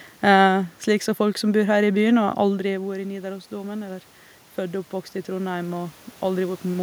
Slik som folk som bor her i byen og har aldri vore i Nidarosdomen, eller født og oppvokst i Trondheim og aldri vore på